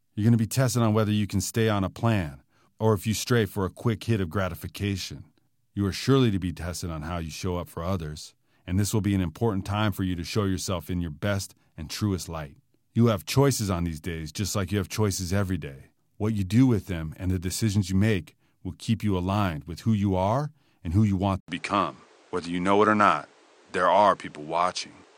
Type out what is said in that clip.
You're going to be tested on whether you can stay on a plan or if you stray for a quick hit of gratification. You are surely to be tested on how you show up for others, and this will be an important time for you to show yourself in your best and truest light. You have choices on these days, just like you have choices every day. What you do with them and the decisions you make will keep you aligned with who you are and who you want to become, whether you know it or not there are people watching,